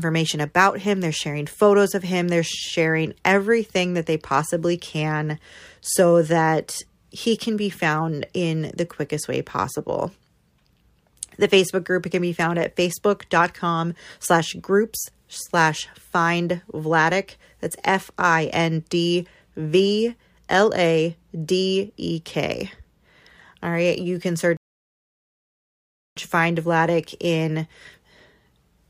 information about him, they're sharing photos of him, they're sharing everything that they possibly can so that he can be found in the quickest way possible. The Facebook group can be found at facebook.com slash groups slash find Vladek. That's F I N D V L A D E K. All right, you can search Find Vladek in